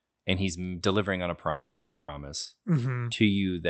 and he's delivering on a promise mm-hmm. to you